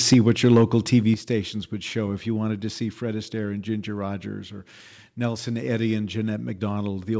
see what your local TV stations would show if you wanted to see Fred Astaire and Ginger Rogers or Nelson Eddy and Jeanette MacDonald, the